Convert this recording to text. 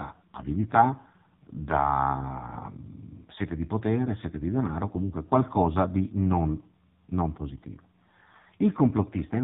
da avidità, da sete di potere, sete di denaro, comunque qualcosa di non, non positivo. Il complottista